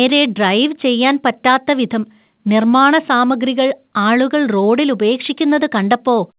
drive ചെയ്യാൻ പറ്റാത്ത വിധം നിർമ്മാണ സാമഗ്രികൾ ആളുകൾ റോഡിൽ ഉപേക്ഷിക്കുന്നത് കണ്ടപ്പോ